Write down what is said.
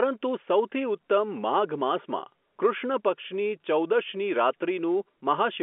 પરંતુ સહુથી ઉત્તમ માઘ માસમાં, કૃષ્ણ પક્ષની ચૌદશની રાત્રીનું